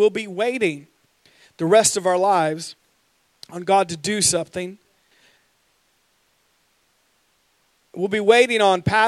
be waiting the rest of our lives on God to do something. We'll be waiting on